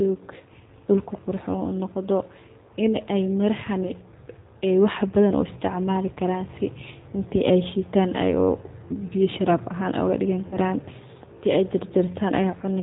qurux noqoto sas darted, wa muhimad weyn robku marku sifican uu dao oo gedaha cagartan sas darted faido weyn ay ledahay arinkas